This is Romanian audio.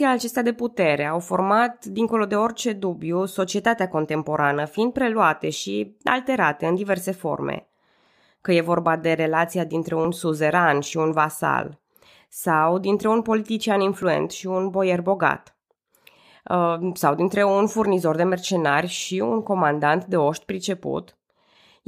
acestea de putere au format, dincolo de orice dubiu, societatea contemporană, fiind preluate și alterate în diverse forme. Că e vorba de relația dintre un suzeran și un vasal, sau dintre un politician influent și un boier bogat – Uh, sau dintre un furnizor de mercenari și un comandant de oști priceput,